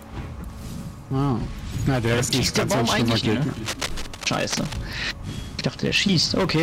Ah. Na, der ist nicht ganz ein schlimmer ne? Gegner. Ne? Scheiße. Ich dachte, der schießt. Okay,